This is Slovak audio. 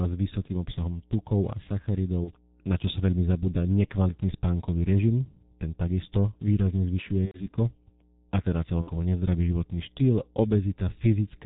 s vysokým obsahom tukov a sacharidov, na čo sa veľmi zabúda nekvalitný spánkový režim, ten takisto výrazne zvyšuje riziko a teda celkovo nezdravý životný štýl, obezita, fyzická